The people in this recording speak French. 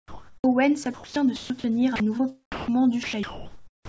Owen s'abstient de soutenir à nouveau publiquement Du Chaillu.